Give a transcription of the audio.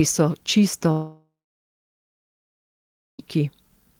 so čisto veliki.